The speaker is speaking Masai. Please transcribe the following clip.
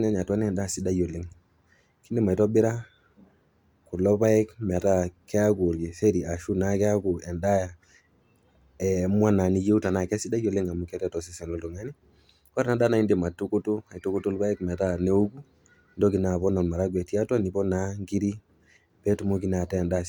ilnyanya atua naa endaa sidai oleng. Indim aitobira kulo paek metaa keaku olkeseri ashu naa keaku endaa emua naa niyeuta naa kesidai oleng tiatua osesen loltung'ani, ore ena daa na indim aitukutu ipaek metaa neoku, nintoki naa apon olmaragwe tiatua, nipon naa inkiri pee etumoki naa ataa endaa